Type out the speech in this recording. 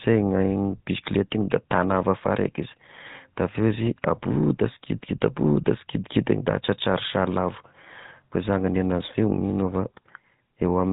egna igny bisikileta igny da tagnà avy fara aika izy, da avy eo izy aboda sy kidikidy aboda sy kidikidy da tratrÿ sa lavo, koa zagny ny agnazy fe ny igny avao eo